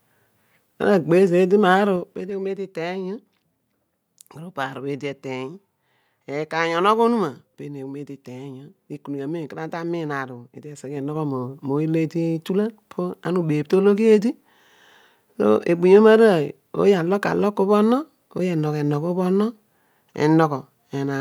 ana agbe zeedi maor oh, reedi oghol eedi iuony io jeedi pear bho eedi edeeny ekacny onogho onuma peedi oghol eedi ieeeny io ikun ghi anen kedio mma tamiin oedi neseghe maar enogho mooy oly eedi etulen no ana ubeebh to loghi amem oodi kedio ebuyom arooy ooy aluk aluk ohh ono ooy enagho emgho onho ono, enogho enoor